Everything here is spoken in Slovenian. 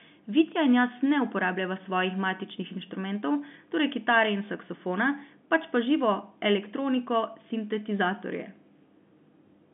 Vitja in jaz ne uporabljava svojih matičnih inštrumentov, torej kitare in saksofona, pač pa živo elektroniko, sintetizatorje.